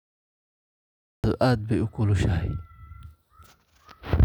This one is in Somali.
aad bay u kulushahay.